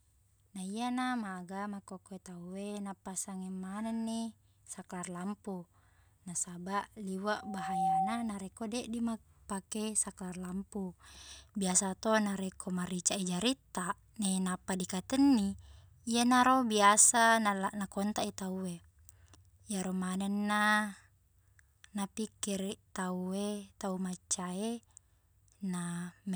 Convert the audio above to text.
Naiyana maga makkokko e tauwe nappasangi manenni sakelar lampu. Nasabaq liweq bahayana narekko deq dimak- pake sakelar lampu. Biasato narekko maricaq i jaritta nainappa dikatenni, iyanaro biasa nallaq nakontak i tauwe. Iyero manenna napikkiri tauwe, tau macca e, namebbu